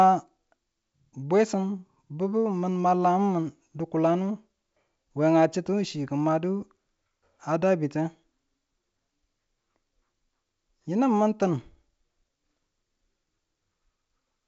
bwesim bubu min milan mu di̱kulan we a chi̱tu chi a dabitu yinumun ti̱n